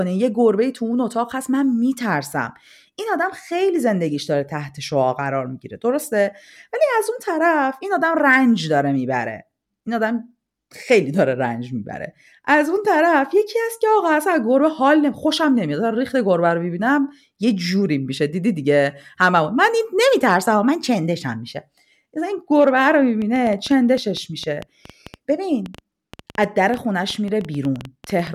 یه گربه تو اون اتاق هست من میترسم این آدم خیلی زندگیش داره تحت شعا قرار میگیره درسته ولی از اون طرف این آدم رنج داره میبره این آدم خیلی داره رنج میبره از اون طرف یکی هست که آقا اصلا گربه حال نمی... خوشم نمیاد آره ریخت گربه رو ببینم یه جوری میشه دیدی دیگه همون من این نمیترسم من چندشم میشه این گربه رو میبینه چندشش میشه ببین از در خونش میره بیرون تهران